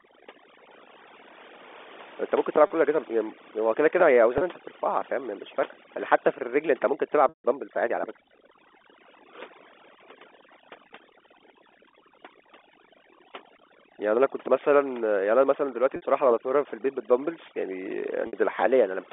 انت ممكن تلعب كل الاجهزه يعني هو كده كده هي اوزان انت بترفعها فاهم مش فارقه يعني حتى في الرجل انت ممكن تلعب بالدمبلز عادي على فكره يعني انا كنت مثلا يعني انا مثلا دلوقتي بصراحه انا بتمرن في البيت بالدمبلز يعني يعني ده حاليا انا